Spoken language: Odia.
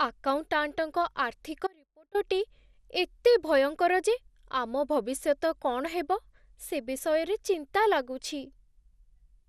ଆକାଉଣ୍ଟାଣ୍ଟଙ୍କ ଆର୍ଥିକ ରିପୋର୍ଟଟି ଏତେ ଭୟଙ୍କର ଯେ ଆମ ଭବିଷ୍ୟତ କ'ଣ ହେବ, ସେ ବିଷୟରେ ଚିନ୍ତା ଲାଗୁଛି।